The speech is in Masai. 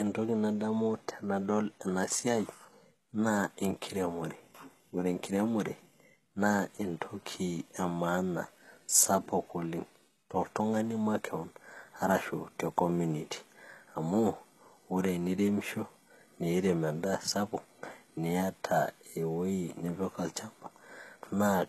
entoki nadamu tenadol ena siai naa enkiremore ore enkiremore naa entoki e maana sapuk oleng toltung'ani makewon arashu te community amuu ore eniremisho niirem endaa sapuk niyata ewoi nipik olchamba naa